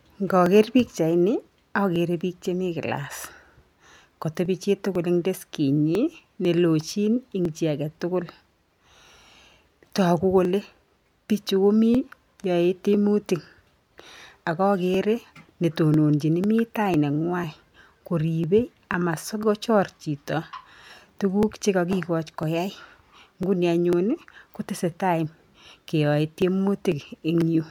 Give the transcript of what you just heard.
Ngaker pikchatini agere biik chemi class katebi chituguleng deskitnyi nelogin eng chi agetugul. Togu kole biichu komii yaei tiemutik ak agerei netononjini mitai neng''wai koribei amasokochor chito tuguk che kakikoch koyai. Nguni anyun kotesetai keyae tiemutik engyu.